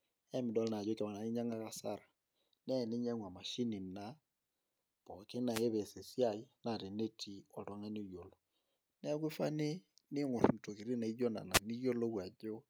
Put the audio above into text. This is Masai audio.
paa emidol naa ajo koon ake iya asara neya ninyang'u emashini naa pooki ake netii oltung'ani oyiolo neeku kifaa niyiolou ajo